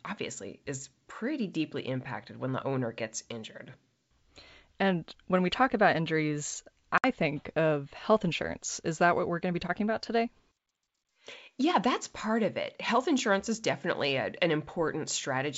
obviously, is pretty deeply impacted when the owner gets injured. And when we talk about injuries, I think of health insurance. Is that what we're going to be talking about today? Yeah, that's part of it. Health insurance is definitely a, an important strategy